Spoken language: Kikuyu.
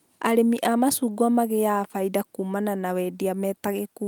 Arĩmi a macungwa magĩaga bainda kumana na wendia meta ikundi